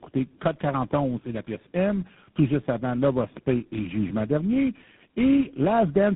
d'écouter Code 41 et la pièce M, tout juste avant Nova Spay et Jugement dernier. Et Last Dance